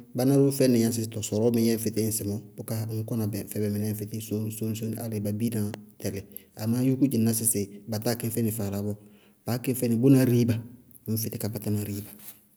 báná róó fɛnɩí yá sɩ tɔɔ sɔrɔɔmɛɛ ñ yɛŋñ fɩtí ŋsɩmɔɔ, bʋká ŋñ kɔna bí ŋñ fɛbɛ mɩnɛɛ sóni sóni sóni álɩ ba biinaá tɛlɩ. Amá yúkú dzɩŋná sɩsɩ ba táa kɩñ fɛnɩ faala bɔɔ, baá kɩñ fɛnɩ bʋna riiba ŋñ fɩtí ká kápátná riiba.